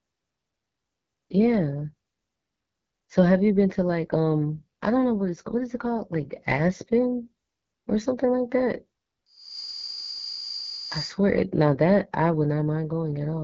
Yeah. So have you been to like um I don't know what it's what is it called? Like Aspen or something like that? I swear it now that I would not mind going at all.